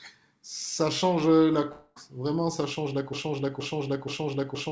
ça change euh, la course. Vraiment, ça change la course.